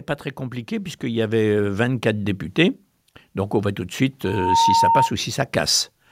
pas très compliqué puisqu'il y avait 24 euh, députés. Donc on voit tout de suite si ça passe ou si ça casse.